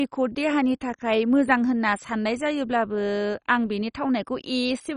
देहानि थाखाय मोजां होन्ना सान्नाय जायोब्लाबो आं बेनि थावनायखौ एसेबो